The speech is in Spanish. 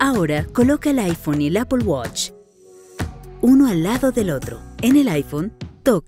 Ahora, coloca el iPhone y el Apple Watch uno al lado del otro. En el iPhone, toca